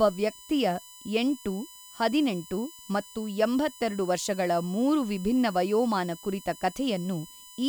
ವ್ಯಕ್ತಿಯ ೮, ೧೮ ಮತ್ತು ೮೨ ವರ್ಷಗಳ ಮೂರು ವಿಭಿನ್ನ ವಯೋಮಾನ ಕುರಿತ ಕಥೆಯನ್ನು ಈ